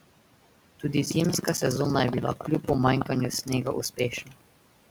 Tudi zimska sezona je bila kljub pomanjkanju snega uspešna.